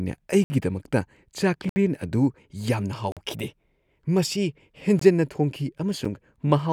ꯑꯣꯏꯅ ꯑꯩꯒꯤꯗꯃꯛꯇ, ꯆꯥꯛꯂꯦꯟ ꯑꯗꯨ ꯌꯥꯝꯅ ꯍꯥꯎꯈꯤꯗꯦ ꯫ ꯃꯁꯤ ꯍꯦꯟꯖꯟꯅ ꯊꯣꯡꯈꯤ ꯑꯃꯁꯨꯡ ꯃꯍꯥꯎ